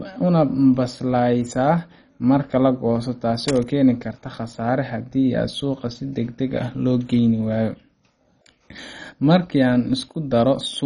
una baslaysaa marka la goosto, taasoo keeni karta khasaare haddii aan suuqa si degdeg ah loo keenin. Marka la isku daro